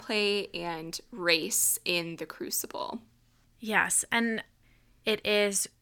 play and race in The Crucible. Yes, and it is